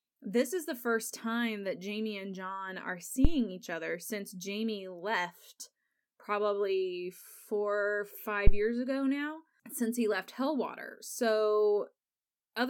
this is the first time that Jamie and John are seeing each other since Jamie left probably four, five years ago now since he left Helwater. So, other